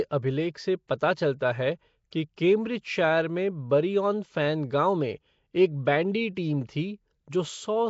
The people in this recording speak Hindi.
अभिलेख से पता चलता है कि कैम्ब्रिजशायर में बरी ऑन फ़ेन गांव में एक बैंडी टीम थी जो सौ